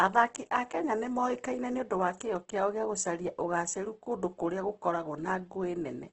Athaki a Kenya nĩ moĩkaine nĩ ũndũ wa kĩyo kĩao gĩa gũcaria ũgaacĩru kũndũ kũrĩa gũkoragwo na ngũĩ nene.